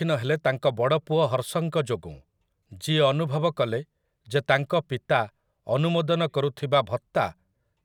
ହେଲେ ତାଙ୍କ ବଡ଼ପୁଅ ହର୍ସଙ୍କ ଯୋଗୁଁ, ଯିଏ ଅନୁଭବ କଲେ, ଯେ ତାଙ୍କ ପିତା ଅନୁମୋଦନ କରୁଥିବା ଭତ୍ତା